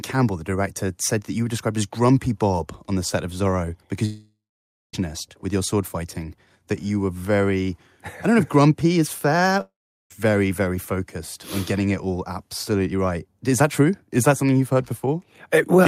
Campbell, the director, said that you were described as Grumpy Bob on the set of Zorro because perfectionist with your sword fighting that you were very, I don't know if grumpy is fair, very, very focused on getting it all absolutely right. Is that true? Is that something you've heard before? Uh, well,